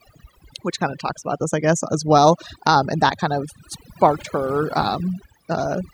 which kind of talks about this, I guess, as well. Um, and that kind of sparked her um, uh,